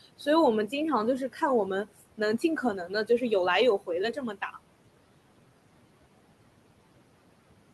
所以我们经常就是看我们能尽可能的就是有来有回的这么打。